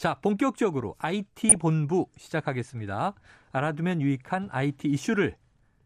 자, 본격적으로 IT 본부 시작하겠습니다. 알아두면 유익한 IT 이슈를